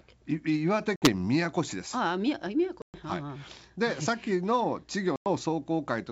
っけ岩手県宮古市です。ああ宮宮古はいで、さっきの稚魚の壮行会と